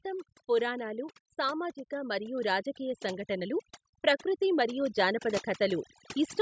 మతం, పురాణాలు, సామాజిక మరియు రాజకీయ సంఘటనలు, ప్రకృతి మరియు జానపద కథలు